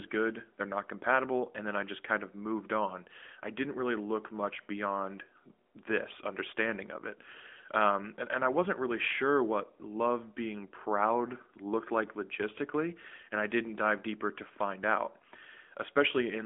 good, they're not compatible, and then I just kind of moved on. I didn't really look much beyond this understanding of it. Um, and, and I wasn't really sure what love being proud looked like logistically, and I didn't dive deeper to find out. Especially in